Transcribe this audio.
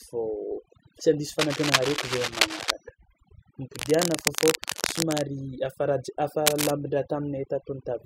fô tsy handiso fanantenanareo koa zahay am'magnaraka, mipodiana fao fô somary afa rats- afa lambon-draha taminay tato no tavela